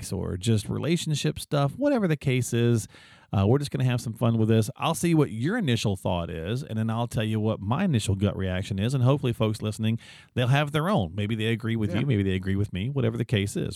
or just relationship stuff, whatever the case is. Uh, we're just going to have some fun with this. I'll see what your initial thought is, and then I'll tell you what my initial gut reaction is. And hopefully, folks listening, they'll have their own. Maybe they agree with yeah. you, maybe they agree with me, whatever the case is,